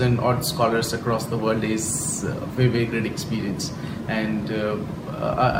odd scholars across the world is a uh, very, very great experience and I,